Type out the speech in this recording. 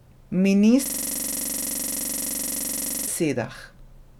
Ministrica besedah.